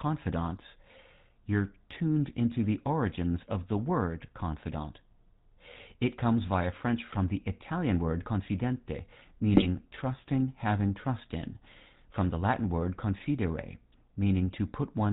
confidants, you're tuned into the origins of the word confidant. It comes via French from the Italian word confidente, meaning trusting, having trust in, from the Latin word confidere, meaning to put